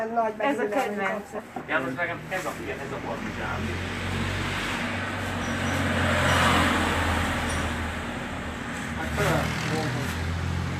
nagy Ez a kedvencem. János, nekem ez a, igen, ez a partizsán. Ez talán,